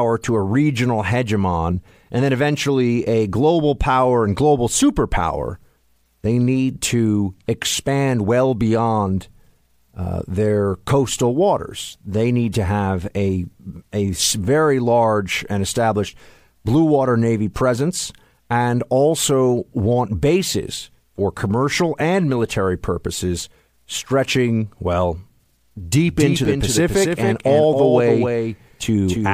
to a regional hegemon and then eventually a global power and global superpower, they need to expand well beyond uh, their coastal waters. They need to have a, a very large and established Blue Water Navy presence and also want bases for commercial and military purposes stretching, well, deep into the Pacific and all the way to